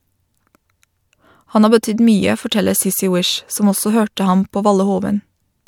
Han har betydd mye, forteller Sissy Wish, som også hørte ham på Valle Hovin.